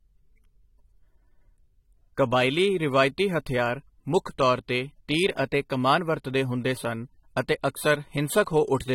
ਕਬਾਇਲੀ ਰਾਵਇਤੀ ਹਥਿਆਰ ਮੁੱਖ ਤੌਰ ਤੇ ਤੀਰ ਅਤੇ ਕਮਾਨ ਵਰਤਦੇ ਹੁੰਦੇ ਸਨ ਅਤੇ ਅਕਸਰ ਹਿੰਸਕ ਹੋ ਉੱਠਦੇ